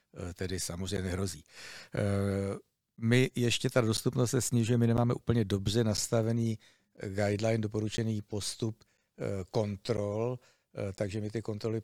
eh, tedy samozřejmě nehrozí. Eh, my ještě ta dostupnost se snižuje, my nemáme úplně dobře nastavený eh, guideline, doporučený postup kontrol, takže my ty kontroly